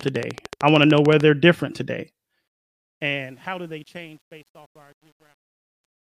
today. I want to know where they're different today. And how do they change based off our geographical location?